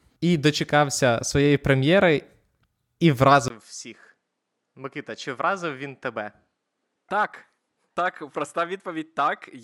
І дочекався своєї прем'єри і вразив всіх. Микита, чи вразив він тебе? Так. Так, проста відповідь так.